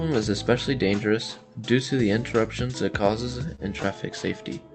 is especially dangerous due to the interruptions it causes in traffic safety.